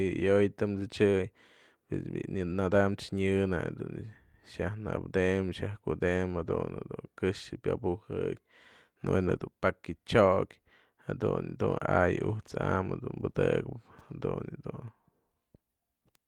ji'i ayo'oy tëm tsëdyëy bi'i nada'amchë nyë nak dun xa'aj natem xa'aj kutemp jadun dun këxë pyabujëk we'en jedu pakya chyokë jadun yë dun, a'ay ujt's am jadun pëdëkëp jadun yë dun.